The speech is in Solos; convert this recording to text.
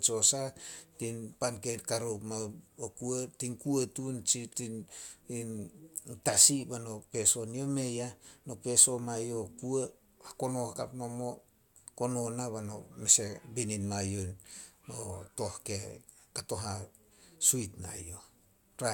tso sah, tin pan ke karoup mao o kuo, tin kuo tun tsi tin, in tasi be no peso ne youh. Mei ah. No peso mai youh kuo, hakono hakap nomo, kono na bai no mes e binin mai youh o toh ke kato hasuit nai youh, raeh